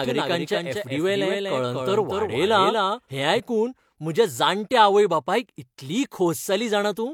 नागरिकांच्या ऍफ.डी.वेलें कळंतर वाडयला हें आयकून म्हज्या जाण्ट्या आवय बापायक इतली खोस जाली जाणा तूं.